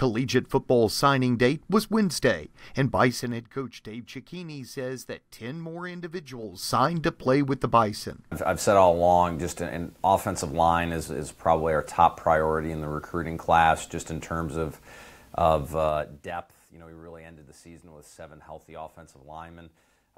collegiate football signing date was Wednesday, and Bison head coach Dave Cecchini says that 10 more individuals signed to play with the Bison. I've said all along, just an offensive line is, is probably our top priority in the recruiting class, just in terms of, of uh, depth. You know, we really ended the season with seven healthy offensive linemen.